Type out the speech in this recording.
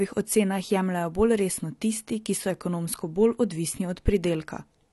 ocenah jemljejo bolj resno tisti, ki so ekonomsko bolj odvisni od pridelka.